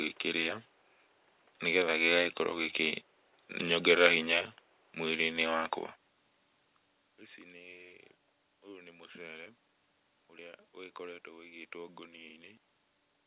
ngĩkĩrĩa, nĩgetha gĩgagĩkorwo gĩgĩ kĩnyongerera hinya mwĩrĩ-inĩ wakwa, ici nĩ, ũyũ nĩ mũcere ũrĩa ũgĩkoretwo wũigĩtwo ngonia-inĩ,